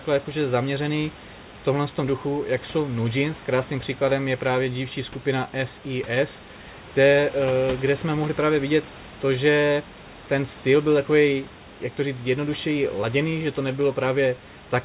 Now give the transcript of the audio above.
takhle jakože zaměřeny v tomhle tom duchu, jak jsou Nujins. Krásným příkladem je právě dívčí skupina SIS, kde, eh, kde jsme mohli právě vidět to, že ten styl byl takový, jak to říct, jednodušeji laděný, že to nebylo právě